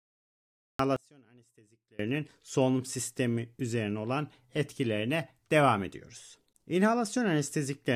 inhalasyon anesteziklerinin solunum sistemi üzerine olan etkilerine devam ediyoruz. İnhalasyon anesteziklerinin